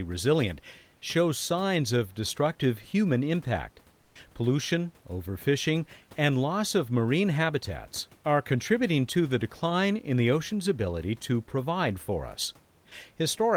resilient, shows signs of destructive human impact. Pollution, overfishing, and loss of marine habitats are contributing to the decline in the ocean's ability to provide for us. Historically,